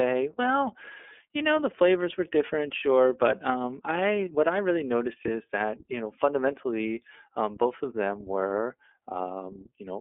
say, well, you know, the flavors were different, sure, but um, I what I really noticed is that you know fundamentally um, both of them were um, you know,